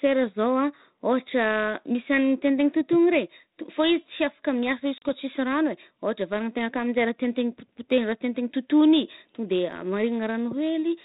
zao a, ôhatra misy anigny tiàntegna totogna re, to-foà izy tsy afaka miasa izy koà tsisy rano eh, ôhatra avàrantegna akà aminje raha tiàntegna potipoteàgna, raha tiàntegna totogny i ,to de moàrignina rano hely,